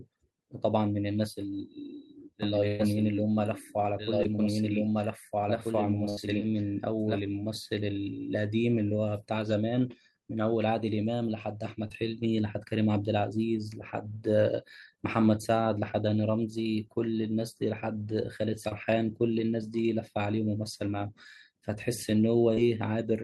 وطبعا من الناس ال- الأيقونيين اللي هم لفوا على كل الممثلين لفوا على الممثلين من أول الممثل القديم اللي هو بتاع زمان من أول عادل إمام لحد أحمد حلمي لحد كريم عبد العزيز لحد آه، محمد سعد لحد هاني رمزي كل الناس دي لحد خالد سرحان كل الناس دي لف عليه وممثل معاهم فتحس إن هو إيه عابر